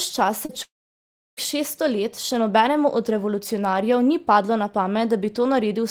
čas se šeststo let še nobenemu od revolucionarjev ni padlo na pamet, da bi to naredil